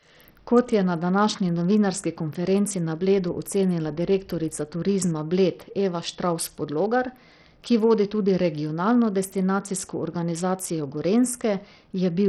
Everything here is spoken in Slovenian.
Kot je na današnji novinarski konferenci na Bledu ocenila direktorica Turizma Bled Eva Štravs Podlogar, ki vodi tudi Regionalno destinacijsko organizacijo Gorenjske, je bil